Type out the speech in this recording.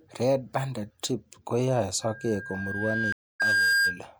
Red banded thrips koyoe sokek komurwonitun ok kolili